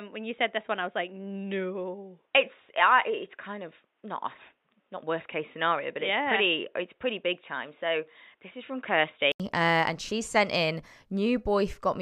when you said this one I was like no. It's uh, it's kind of not not worst case scenario, but it's yeah. pretty it's pretty big time. So this is from Kirsty, uh, and she sent in new boy got me